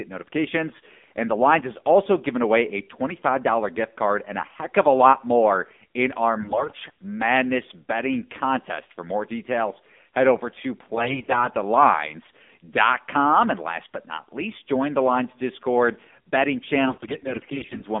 get notifications. And the Lines is also giving away a $25 gift card and a heck of a lot more in our March Madness betting contest. For more details, head over to play.thelines.com. And last but not least, join the Lines Discord betting channel to get notifications when